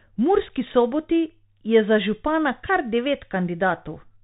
V Murski Soboti je za župana kar devet kandidatov.